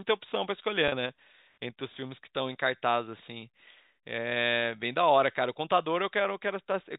opção pra escolher, né? Entre os filmes que estão em cartaz, assim. É bem da hora, cara. O Contador eu quero, eu quero, estar- eu